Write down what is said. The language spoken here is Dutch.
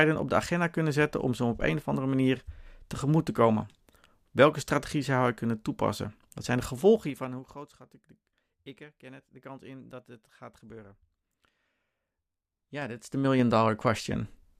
Biden op de agenda kunnen zetten om ze op een of andere manier tegemoet te komen? Welke strategie zou hij kunnen toepassen? Wat zijn de gevolgen hiervan? Hoe groot schat ik, ik er, ken het, de kans in dat het gaat gebeuren? Ja, dat is de million dollar question,